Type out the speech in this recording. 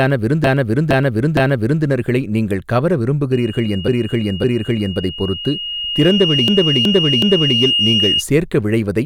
விருந்தினர்களை நீங்கள் கவர விரும்புகிறீர்கள் என்பதைப் பொறுத்து திறந்தவெளியில் நீங்கள் சேர்க்க விழைவதை